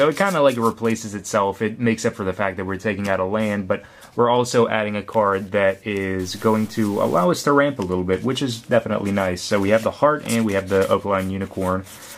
it kind of like replaces itself. It makes up for the fact that we're taking out a land, but we're also adding a card that is going to allow us to ramp a little bit, which is definitely nice. So we have the Hart and we have the Opaline Unicorn.